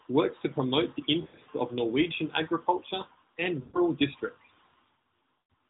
works to promote the interests of Norwegian agriculture and rural districts.